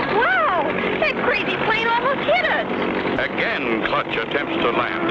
Wow! That crazy plane almost hit us. Again, Clutch attempts to land,